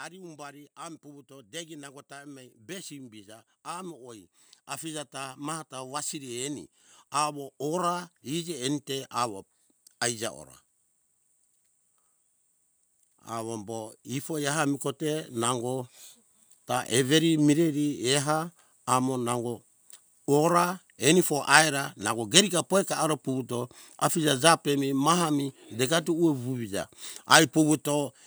Arimbari am puvuto degi nangota mei besim bisa amo woi afije ta mata wasiri eni awo ora iji eni te awo eija ora awo bo ifoi am kote nango ta everi mireri eha awo nango kora enifo aira nango geriga poika aro puto afije jape mi maha mi degatu wuwuija ai puvuto